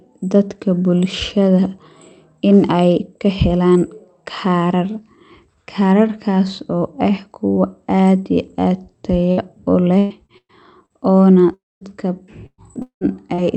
dadka bulshada in aay kahelaan kaarar, karar kaas oo eh kuwa aad iyo aad tayo uleh oona dadka dan aay